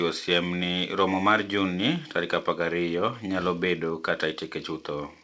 siem nii romo mar Juni 12 niyalo bedokata itieke chutho